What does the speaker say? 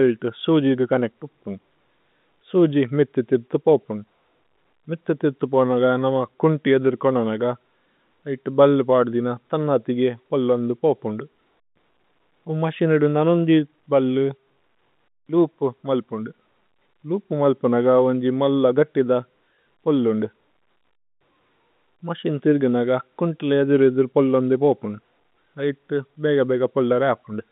ബേല്തു സുജി കി ചോന്നേച്ത് ഉപുന്। സുജി മിതി തിര്തു പോപുന് മിതി തിര്തു പോനഗ। നമക് കുന്തി യദുര് കോനനഗ ഐത് ബല്ലു। പദുദിന തന്ന തിഗേ പോല്ലുന്ദു പോപുന്ദു। പോ മസിന് ഇദു നനോന്ജി ബല്ലു ലൂപ് മല്പുന്ദു। ലൂപ് മല്പുനഗ വന്ജി മല്ല ഗത്തിദ। പോല്ലുന്ദു മസിന് തിര്ഗനഗ കുന്തിലേ। യദുര് ഇദുര് പോല്ലുന്ദു പോപുന്ദു ഐത്। ബേഗ ബേഗ പോല്ലര അപുന്ദു।